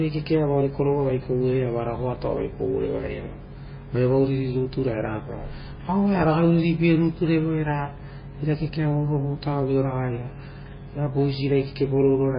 irai kekeava orikorovavai kone iva goatooavai ora ori kovo kavai, oiava uriri rutu ra reapa. Aveai ragai ruriripie rutu revo era uvare rera kekevavo vovutaoragaia, veapau oisio irai kekepao uroraepa.